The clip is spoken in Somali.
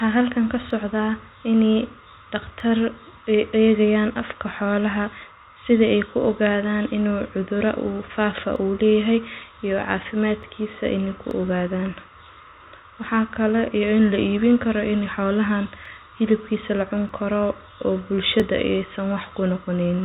Waxaa halkan kasocda dhaqtar ay eegayan afka xoolaha sida ay ku ogaadan ini u cudura qaas ah u leeyahay iyo caafimadkiisa inay ku ogaadan. Waxaa kale iyo in la iibin kara xoolaha hilibkiisa lacuni karo oo bulshada aysan wax ku noqonaynin.